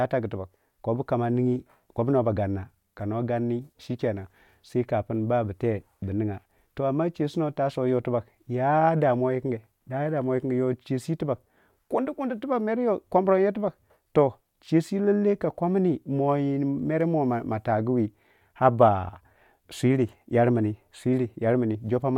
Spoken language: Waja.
Kopu ka ma ningi kopu na bagamna kana gamin chikenan shikenan sai kapun ba bute bu ninga toh amma chiyoi su no tayii so yo tubag ya damuwa wu konge ya damuwa wu kange yo chiyosi tubag kundi kundi tubag mer yo komburomyou tubag toh chiyosi lallei ka kommini mo yi mere ma tagu wii abara siiri yar mini siiri yarmini jopa